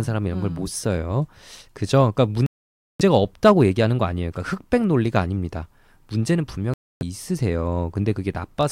사람 이런 음. 네. 걸못 써요. 그죠? 그러니까 문제가 없다고 얘기하는 거 아니에요. 그러니까 흑백 논리가 아닙니다. 문제는 분명히 있으세요. 근데 그게 나빠서가